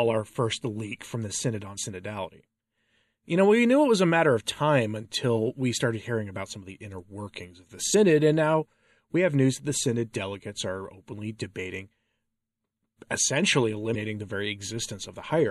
our first leak from the Synod on Synodality. You know, we knew it was a matter of time until we started hearing about some of the inner workings of the Synod, and now we have news that the Synod delegates are openly debating essentially eliminating the very existence of the hierarchy